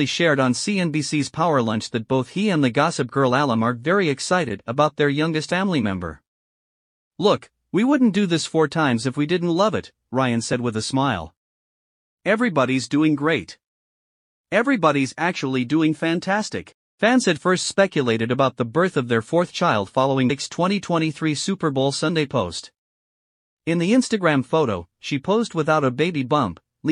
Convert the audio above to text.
shared on CNBC's Power Lunch that both he and the gossip girl Alum are very excited about their youngest family member. Look, we wouldn't do this four times if we didn't love it, Ryan said with a smile. Everybody's doing great. Everybody's actually doing fantastic. Fans had first speculated about the birth of their fourth child following Blake's 2023 Super Bowl Sunday post. In the Instagram photo, she posed without a baby bump,